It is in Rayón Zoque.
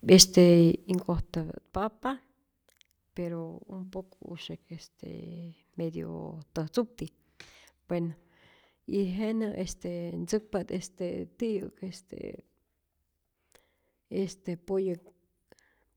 este y nkojtapya't papa, pero un poco usyak este medio täjtzupti, bueno y jenä este ntzäkpa't este ti'yäk este este pollo,